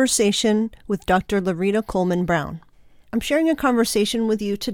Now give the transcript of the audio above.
Conversation with Dr. Lerita Coleman Brown. I'm sharing a conversation with you